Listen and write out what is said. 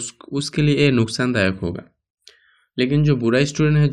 उस उसके लिए ये नुकसानदायक होगा लेकिन जो बुरा स्टूडेंट है